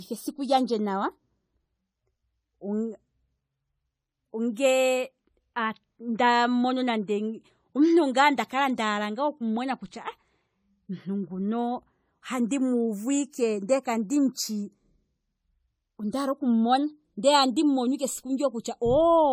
esiku lyandje nawa, onge nda mono omuntu ngaa nda kala ndaala okumona, nda mona ngaa kutya ah, omuntu nguno handi muuvu ike ndele kandi m'tshi, ondaala okumumona, ndele tandi mumono ike esiku ndoka kutya oooo,